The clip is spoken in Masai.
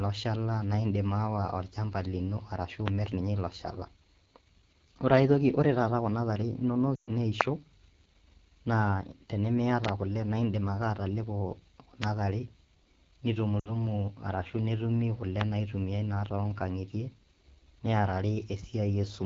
ilo shala naindim aawa olchamba lino arashu imirr ninye ilo shala ore aetoki ore taata kuna tare inonok teneisho naa tenemiyata kule naindim ake atalepo kuna tare nitumutumu arashu netumi kule naitumiae naa tonkang'itie niarari esiai